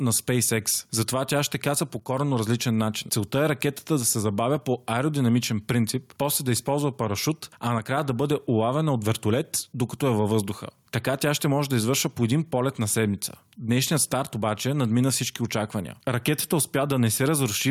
на SpaceX, затова тя ще каца по коренно различен начин. Целта е ракетата да се забавя по аеродинамичен принцип, после да използва парашут, а накрая да бъде улавена от вертолет, докато е във въздуха. Така тя ще може да извършва по един полет на седмица. Днешният старт обаче надмина всички очаквания. Ракетата успя да не се разруши